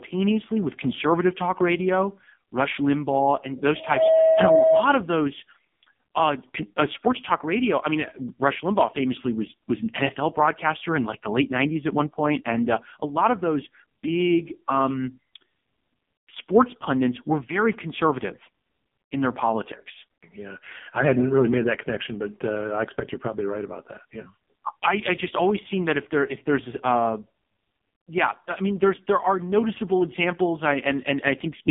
simultaneously with conservative talk radio, Rush Limbaugh, and those types. And a lot of those uh, uh, sports talk radio. I mean, uh, Rush Limbaugh famously was was an NFL broadcaster in like the late '90s at one point, and uh, a lot of those big um, sports pundits were very conservative in their politics. Yeah, I hadn't really made that connection, but uh, I expect you're probably right about that. Yeah, I, I just always seen that if there if there's uh, yeah, I mean there's there are noticeable examples. I and and I think